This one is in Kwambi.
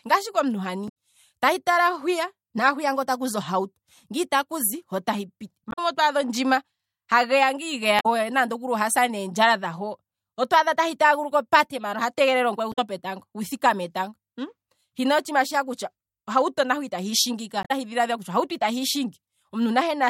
ngaashi ike omuntu ha ningi, tahi tala hwiya naahwiya ngo taku zi ohauto, ngele itaku zi ho otahi piti, limwe otwadha ondjima ha geya ngaa igeya ho ohasa neendjala dhaho otwaadha tahi taaguluka opate otahi tege lele ongweye wustope, hina otshiima shiya kutya ohauto naho ita hiishingi ka, otahi dhilaadhila kutya ohauto ita hiishingi omuntu nahe na